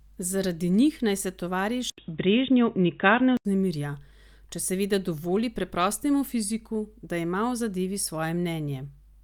Zaradi njih naj se tovariš Brežnjev nikar ne vznemirja, če seveda dovoli preprostemu fiziku, da ima o zadevi svoje mnenje?